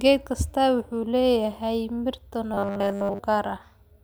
Geed kastaa wuxuu leeyahay meerto nololeed oo u gaar ah.